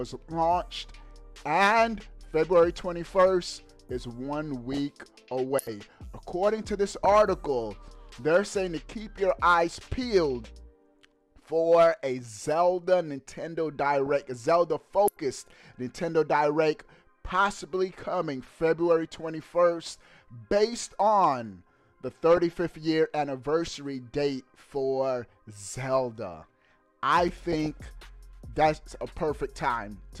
was launched, and February 21st is one week away. According to this article, they're saying to keep your eyes peeled for a Zelda Nintendo Direct, Zelda focused Nintendo Direct, possibly coming February 21st, based on the 35th year anniversary date for Zelda. I think that's a perfect time to